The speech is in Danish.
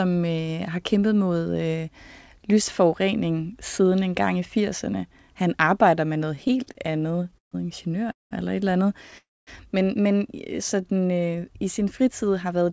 som øh, har kæmpet mod øh, lysforurening siden en gang i 80'erne. Han arbejder med noget helt andet, ingeniør eller et eller andet, men, men øh, sådan, øh, i sin fritid har været